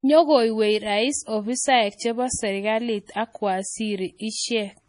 Nyekoweeei rais afisaek chepo serikalit ak waziri ishek